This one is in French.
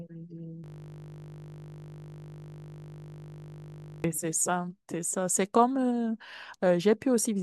oui. et c'est ça, c'est ça. C'est comme, euh, euh, j'ai pu aussi